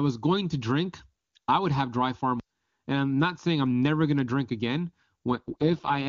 was going to drink, I would have dry farm And I'm not saying I'm never going to drink again. If I